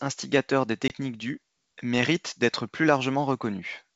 instigateur des techniques du mérite d'être plus largement reconnu.